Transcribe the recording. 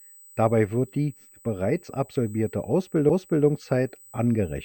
Dabei wird die bereits absolvierte Ausbildungszeit angerechnet.